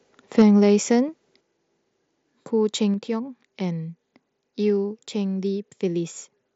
Finlayson Khoo Cheng Tiong and Eu Cheng Li Phyllis